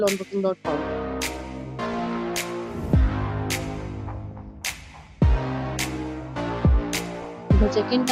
on booking.com. The check-in